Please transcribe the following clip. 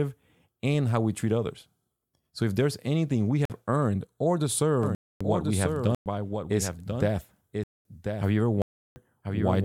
and how we treat others so if there's anything we have earned or deserved what we have done is death. Have you ever wondered why do